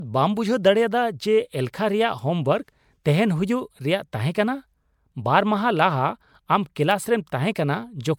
ᱵᱟᱢ ᱵᱩᱡᱷᱟᱹᱣ ᱫᱟᱲᱮᱭᱟᱫᱟ ᱡᱮ ᱮᱞᱠᱷᱟ ᱨᱮᱭᱟᱜ ᱦᱳᱢ ᱳᱣᱟᱨᱠ ᱛᱮᱦᱮᱧ ᱦᱩᱭᱩᱜ ᱮᱨᱭᱟᱜ ᱛᱟᱦᱮᱸᱠᱟᱱᱟ ? ᱵᱟᱨ ᱢᱟᱦᱟ ᱞᱟᱦᱟ ᱟᱢ ᱠᱮᱞᱟᱥ ᱨᱮᱢ ᱛᱟᱦᱮᱸ ᱠᱟᱱᱟ